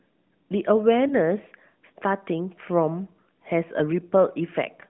the awareness starting from has a ripple effect